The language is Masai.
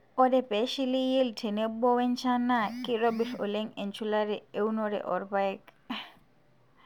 ore pee eshili yield tenebo we nchan naa keitobir oleng enchulare eunore oorpaek